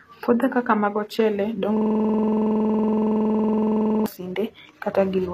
Puothe kaka mag ochele dongo masinde kata gi